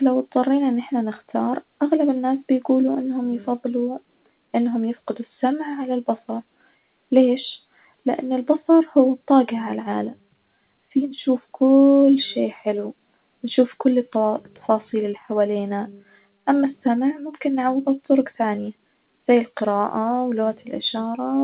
لو اضطرينا إن احنا نختار، أغلب الناس بيجولوا إنهم يفضلوا إنهم يفقدوا السمع على البصر، ليش؟ لإن البصر هو الطاجة على العالم فيه نشوف كل شي حلو، نشوف كل التفاصيل الحوالينا، أما السمع ممكن نعوضه بطرق تانية زي القراءة ولغة الإشارة